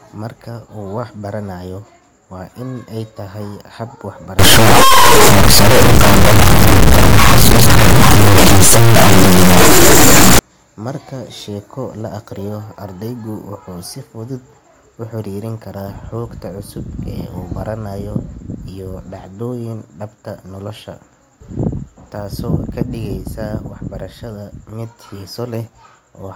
marka uu wax baranayo waa in ay tahay hab waxbarasho oo sare u qaada fahamka, xasuusta iyo xiisaha ardayga. Marka sheeko la akhriyo, ardaygu wuxuu si fudud u xiriirin karaa xogta cusub ee uu baranayo iyo dhacdooyin dhabta nolosha ah, taasoo ka dhigaysa waxbarashada mid xiiso leh oo